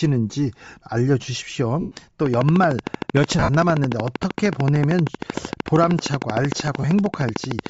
드시는지 알려주십시오. 또 연말 며칠 안 남았는데 어떻게 보내면 보람차고 알차고 행복할지